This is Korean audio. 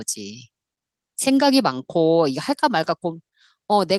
거지. 생각이 많고, 이거 할까 말까 고, 어, 내,